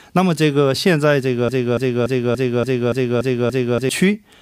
那么这个现在这个区，